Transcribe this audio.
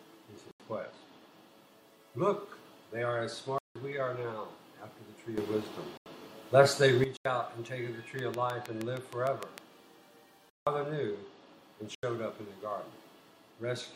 is his quest. Look, they are as smart we are now after the tree of wisdom, lest they reach out and take of the tree of life and live forever. Father knew and showed up in the garden, rescuing